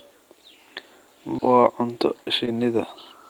waa cunto shinnida.